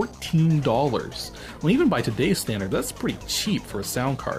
$14. Well, even by today's standard, that's pretty cheap for a sound card.